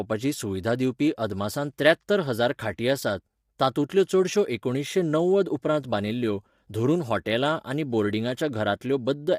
रावपाची सुविधा दिवपी अदमासान त्र्यात्तर हजार खाटी आसात, तातूंतल्यो चडश्यो एकुणीशें णव्वद उपरांत बांदिल्ल्यो, धरून हॉटेलां आनी बोर्डिंगाच्या घरांतल्यो बद्द